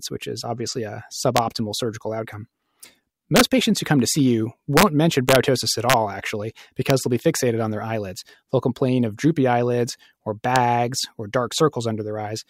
which is obviously a suboptimal surgical outcome. Most patients who come to see you won't mention brow ptosis at all, actually, because they'll be fixated on their eyelids. They'll complain of droopy eyelids, or bags, or dark circles under their eyes.